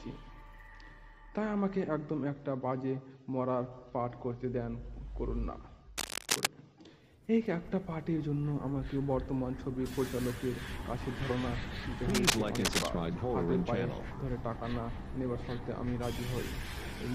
তাই আমাকে একদম একটা বাজে মরার পাঠ করতে দেন করুন না করে এই একটা পার্টির জন্য আমাকে বর্তমান ছবির পরিচালকের কাছে ধারণা ধরে টাকা না নেবার শর্তে আমি রাজি হই এই